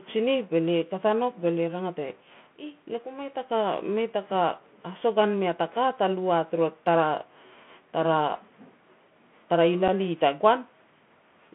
tsinih, be lia kat a nouk be lia rangat e "Ih, lia ku mei taka-mei taka hasagohan mea taka ta lu a turu tara-tara-tara ilali tagoan."